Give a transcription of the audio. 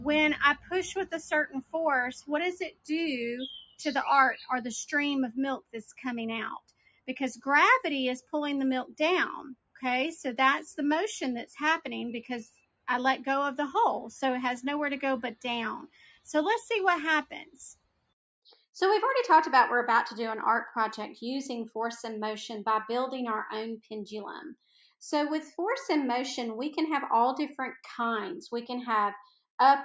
when I push with a certain force, what does it do to the art or the stream of milk that's coming out? Because gravity is pulling the milk down, okay? So that's the motion that's happening because I let go of the hole. So it has nowhere to go but down. So let's see what happens. So we've already talked about we're about to do an art project using force and motion by building our own pendulum. So with force and motion, we can have all different kinds. We can have up